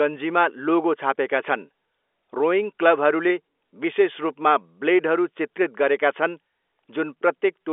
गन्जीमा logo छापेका छन्, rowing क्लबहरूले विशेष रूपमा ब्लेडहरू चित्रित गरेका छन् जुन प्रत्येक